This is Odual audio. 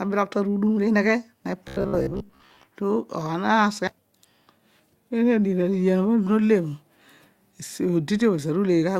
nobirogh fa arudum ineghe rooy obho po ana nasegho unitelligible edian obho ezira nole obro, i didi obh ezour heey